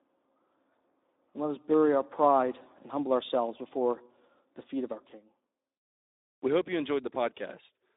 and let us bury our pride and humble ourselves before the feet of our King. We hope you enjoyed the podcast.